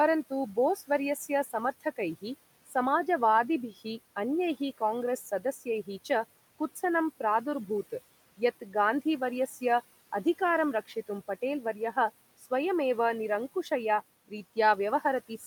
परन्तु बोस् वर्यस्य समर्थकैः, समाजवादिभिः, अन्यैः काङ्ग्रेस् सदस्यैः च कुत्सनं प्रादुरभूत् यत् गान्धी वर्यस्य अधिकारं रक्षितुं पटेल् वर्यः स्वयमेव निरङ्कुशया रीत्या व्यवहरति